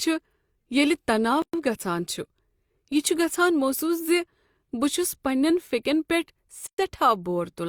چھ ییلہٕ تناو گژھان چھ، یہ چھ گژھان محسوس ز بہٕ چھس پنٛنین فیکین پیٹھ سٹھاہ بور